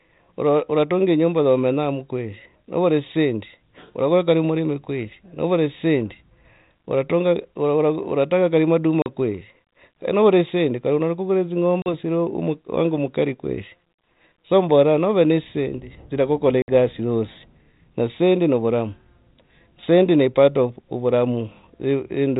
Ora. oratunga inyumba yomenyamo kwerii novura dzisendi orakura kari murimi kwerii novura dzisendi oratunga, orataga kari maduma kweri ne novura dzisendi kari onyera kuvugia osier wa. wange mukarii kweli sa mbora nove ne dzisendi. dzirakugola gasi, yosi. Na dzisendi novuramu. dzisendi ne part of ovuramu indi